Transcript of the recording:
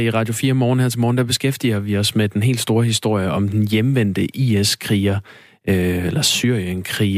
i Radio 4 morgen her til morgen, der beskæftiger vi os med den helt store historie om den hjemvendte IS-kriger, øh, eller Syrien-kriger,